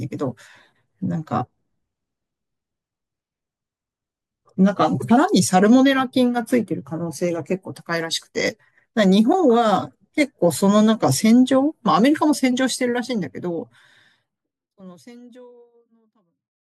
だけど、なんか、なんか、殻にサルモネラ菌がついてる可能性が結構高いらしくて、な日本は結構そのなんか洗浄、まあアメリカも洗浄してるらしいんだけど、その戦場の多分、